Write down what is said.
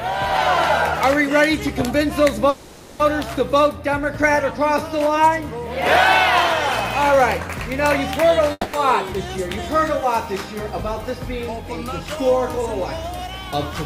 Yeah. Are we ready to convince those voters to vote Democrat across the line? Yeah. All right. You know, you've heard a lot this year. You've heard a lot this year about this being a historical election of